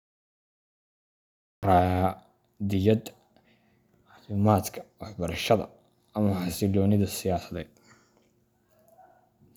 sinnaanta, dimuqraadiyadda, caafimaadka, waxbarashada, ama xasilloonida siyaasadeed.